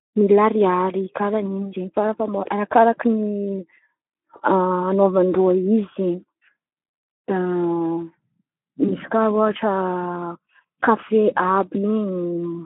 mila ariary karà in̈y zen̈y farafahamôra arakaraka ny anôvandrô izy misy kà ôhatra kafe àby in̈y